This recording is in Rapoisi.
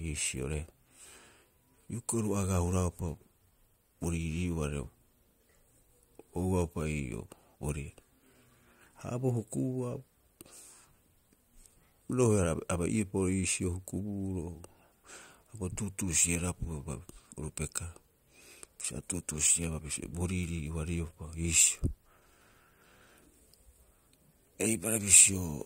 iisio reeto. Hioko'i oru agaa o huraaupa bo riirii'ua are o ouaupa ii'oo bo riari. Ha bo huku'ua oo, a roeoarei aba'iepa ori iisio hukubuuro bo tuutuusi'erapiu oru pekaa. Bisio a tuutuusi'eaba bo riirii'ua riopa iisio. Eipare bisio